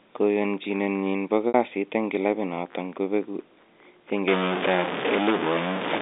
Koyonchinenyin bo kasit en kilabit noton kobegu en kenyitab